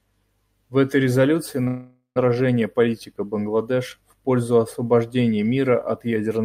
В этой резолюции отражение политика Бангладеш в пользу освобождения мира от ядерного